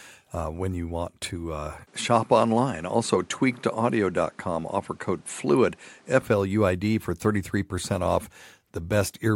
uh, when you want to uh, shop online. Also, tweakedaudio.com, offer code FLUID, F L U I D, for 33% off the best